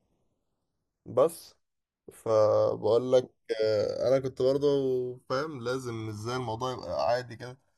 بس فبقول لك آه، انا كنت برضه فاهم لازم ازاي الموضوع يبقى عادي كده